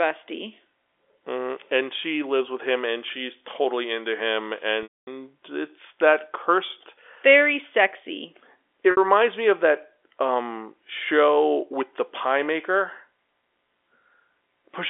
busty Mm, and she lives with him and she's totally into him and it's that cursed very sexy. It reminds me of that um show with the pie maker pushing